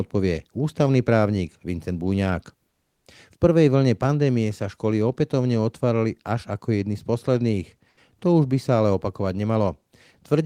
odpovie ústavný právnik Vincent Buňák prvej vlne pandémie sa školy opätovne otvárali až ako jedny z posledných. To už by sa ale opakovať nemalo. Tvrdí